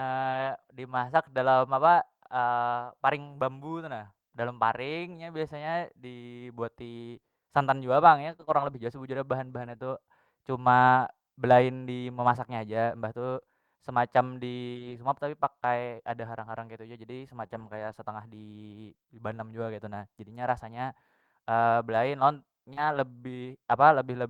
dimasak dalam paring bambu tu nah dalam paring nya biasanya dibuati santan jua pang nya nya kurang lebih jua sebujurnya bahan- bahannya tu cuma belain di memasaknya haja mbah tu semacam di semap tapi pakai ada harang- harang ketu jua jadi semacam kaya satangah di banam jua ketu na, jadinya rasanya belain lawan nya lebih apa lebih-